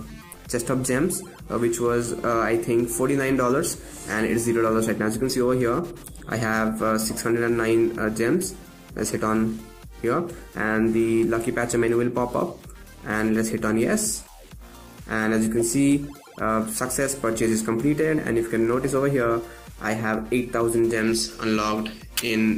chest of gems uh, which was uh, I think $49 and it's $0 right now as you can see over here I have uh, 609 uh, gems let's hit on here and the lucky patcher menu will pop up and let's hit on yes and as you can see uh, success purchase is completed and if you can notice over here I have 8000 gems unlocked in